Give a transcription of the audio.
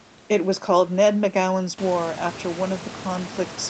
It was called Ned McGowan's War after one of the conflict's